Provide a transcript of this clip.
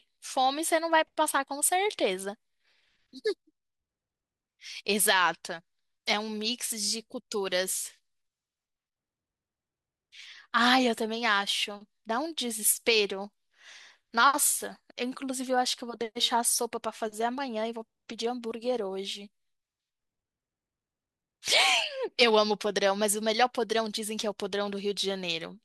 Fome você não vai passar com certeza. Exato. É um mix de culturas. Ai, eu também acho. Dá um desespero. Nossa, eu, inclusive eu acho que eu vou deixar a sopa pra fazer amanhã e vou pedir hambúrguer hoje. Eu amo podrão, mas o melhor podrão dizem que é o podrão do Rio de Janeiro.